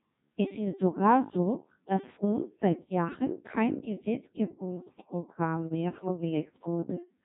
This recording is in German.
Es ist sogar so, dass uns seit Jahren kein Gesetzgebungsprogramm mehr vorgelegt wurde.